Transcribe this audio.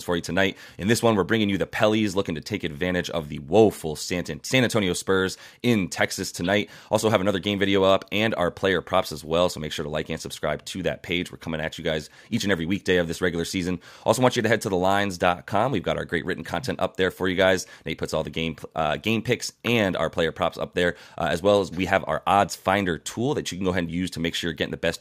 for you tonight. In this one, we're bringing you the Pellies looking to take advantage of the woeful San, San Antonio Spurs in Texas tonight. Also, have another game video up and our player props as well. So make sure to like and subscribe to that page. We're coming at you guys each and every weekday of this regular season. Also, want you to head to lines.com. We've got our great written content up there for you guys. Nate puts all the game uh, game picks and our player props up there, uh, as well as we have our odds finder tool that you can go ahead and use to make sure you're getting the best